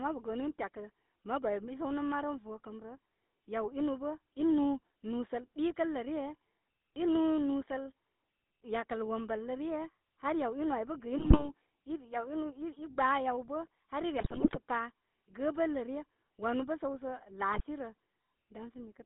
mabu gəənu in tyakə mabu ai i səw nə' marəm vokəm rə- yaw inu bə i nūū nūsəl bikəl rə ryə i nu nūūsəl yakəl wombəl rə ryə har yaw inu ai bə' gɨ inū i re yaw inu i gbaa yaw bə har i resənə musə pa gəbəl rə ryə wanu bə' səw sə laasi rə dan sə mi kə